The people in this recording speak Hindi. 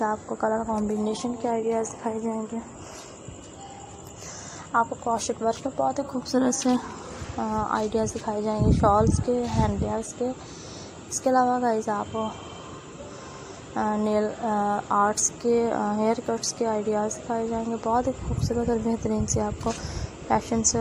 आपको कलर कॉम्बिनेशन के आइडियाज़ दिखाए जाएंगे आपको क्रॉशेट वर्क में बहुत ही खूबसूरत से आइडियाज़ दिखाए जाएंगे शॉल्स के हैंड बैग्स के इसके अलावा गाइज आप नेल आर्ट्स के हेयर कट्स के आइडियाज़ दिखाए जाएंगे बहुत ही खूबसूरत और बेहतरीन से आपको फैशन से